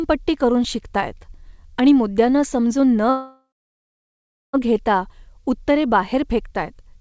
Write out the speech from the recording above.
करून शिकतायत आणि मुद्द्यांना समजून न घेता उत्तरे बाहेर फेकतायत